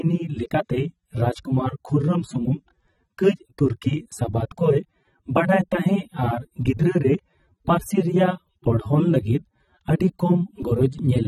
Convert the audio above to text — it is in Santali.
ᱞᱮᱠᱟᱛᱮ, ᱨᱟᱡᱠᱩᱢᱟᱨ ᱠᱷᱩᱨᱨᱢ ᱥᱩᱢᱩᱝ ᱠᱟᱹᱡ ᱛᱩᱨᱠᱤ ᱥᱟᱵᱟᱫ ᱠᱚᱭ ᱵᱟᱰᱟᱭ ᱛᱟᱦᱮᱸ ᱟᱨ ᱜᱤᱫᱽᱨᱟᱹ ᱨᱮ ᱯᱟᱹᱨᱥᱤ ᱨᱮᱭᱟᱜ ᱯᱚᱲᱦᱚᱱ ᱞᱟᱹᱜᱤᱫ ᱟᱹᱰᱤ ᱠᱚᱢ ᱜᱚᱨᱚᱡ